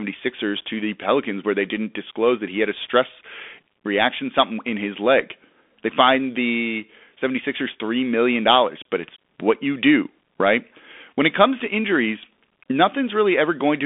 76ers to the Pelicans, where they didn't disclose that he had a stress reaction, something in his leg. They fined the 76ers $3 million, but it's what you do, right? When it comes to injuries, nothing's really ever going to